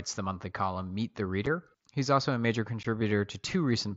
the monthly column Meet the Reader. He's also a major contributor to two recent